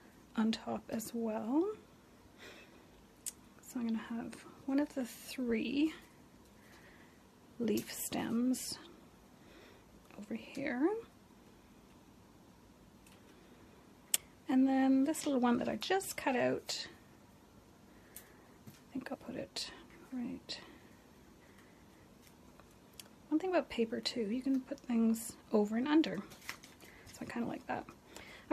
on top as well. So I'm going to have one of the three leaf stems over here. And then this little one that I just cut out, I think put it right. One thing about paper too, you can put things over and under. So I kind of like that. All